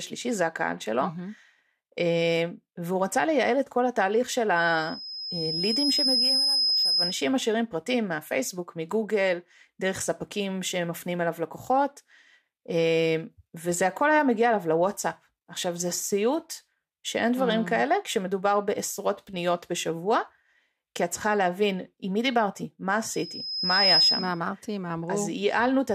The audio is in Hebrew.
השלישי, זה הקהל שלו, mm-hmm. והוא רצה לייעל את כל התהליך של הלידים שמגיעים אליו. עכשיו, אנשים משאירים פרטים מהפייסבוק, מגוגל, דרך ספקים שמפנים אליו לקוחות, אמ, וזה הכל היה מגיע אליו לווטסאפ. עכשיו, זה סיוט. שאין דברים mm. כאלה כשמדובר בעשרות פניות בשבוע, כי את צריכה להבין עם מי דיברתי, מה עשיתי, מה היה שם. מה אמרתי, מה אמרו. אז ייעלנו את